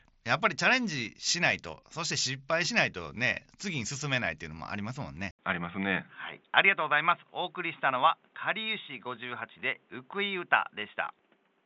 やっぱりチャレンジしないとそして失敗しないとね次に進めないっていうのもありますもんねありますねはいありがとうございますお送りしたのは狩湯市58でうくい歌でした